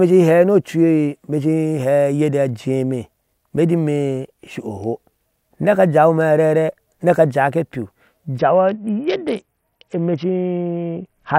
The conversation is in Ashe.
mehei nocui, neshin hei yadda bajeama metinme ishi oho neka jame arere nekaja ke piu jawa yedde emeshi